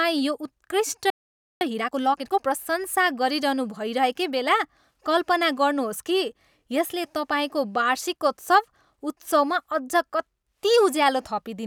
यो उत्कृष्ट हिराको लकेटको प्रशंसा गरिरहनु भइरहेकै बेला कल्पना गर्नुहोस् कि यसले तपाईँको वार्षिकोत्सव उत्सवमा अझ कति उज्यालो थपिदिनेछ।